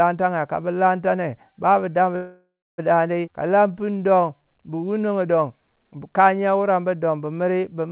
lantanga. Ka bu lantane. ba bu dabu dau ni ka lang finu don bu wunogo don, bu kanye wure buri don bu miri